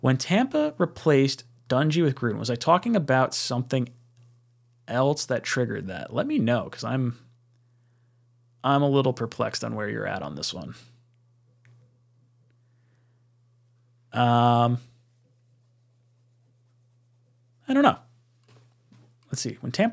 when Tampa replaced Dungy with Gruden. Was I talking about something else that triggered that? Let me know because I'm I'm a little perplexed on where you're at on this one. Um, I don't know. Let's see. When Tampa